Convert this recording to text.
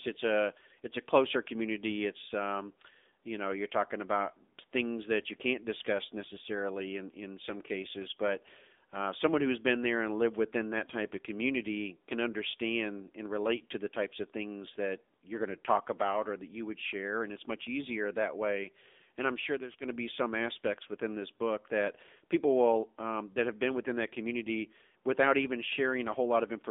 it's a it's a closer community. It's um, you know, you're talking about things that you can't discuss necessarily in, in some cases, but uh, someone who's been there and lived within that type of community can understand and relate to the types of things that you're going to talk about or that you would share. And it's much easier that way. And I'm sure there's going to be some aspects within this book that people will, um, that have been within that community, without even sharing a whole lot of